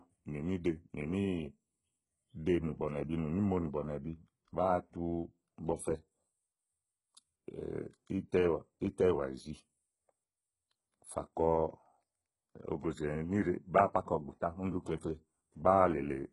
nì niɖe nì níɖe ní bɔ̀nàbi nì nímo nìbɔ̀nɛ́bi bàáa tu bɔfɛ nì ítɛɛ̀ wà ìzi fà kɔ ògòzè ní ɖe bàáa po áka ùgùtá úni ɖí uklekle nì, bàáa lèlè